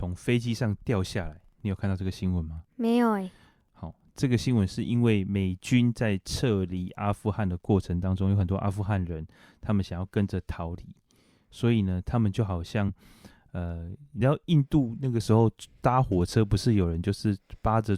从飞机上掉下来。你有看到这个新闻吗？没有哎。好，这个新闻是因为美军在撤离阿富汗的过程当中，有很多阿富汗人，他们想要跟着逃离，所以呢，他们就好像，呃，你知道印度那个时候搭火车，不是有人就是扒着